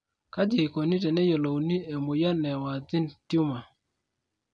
kaji eikoni teneyiolouni e moyian e Warthin tumor?